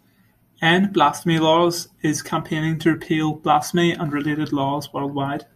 End Blasphemy Laws is "campaigning to repeal "blasphemy" and related laws worldwide.